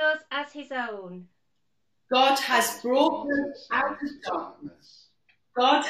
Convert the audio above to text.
us as his own. God has brought us out of darkness. God